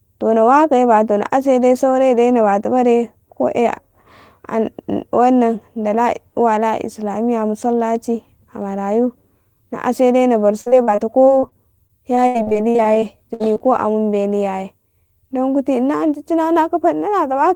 to na wakaye fa na ase dai kinedai na bata bare a ndala wala islamiya ko marayu na asede nabarsu de bata ko yadi belu yaye jani ko amun belu yaye, dankuti inau ance cineka fanna nazaba